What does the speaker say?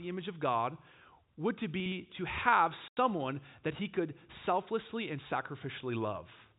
the image of God would to be to have someone that he could selflessly and sacrificially love.